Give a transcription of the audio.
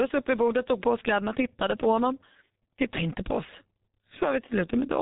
oss upp vid bordet, tog på oss kläderna, tittade på honom. tittade inte på oss. Så sa vi till slut, men då,